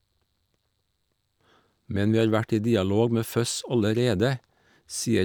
Men vi har vært i dialog med Fuzz allerede, sier